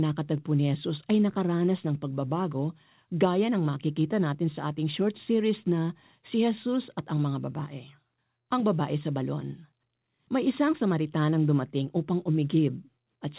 nakatagpo ni Jesus ay nakaranas ng pagbabago gaya ng makikita natin sa ating short series na Si Jesus at ang mga babae. Ang babae sa balon. May isang Samaritanang dumating upang umigib at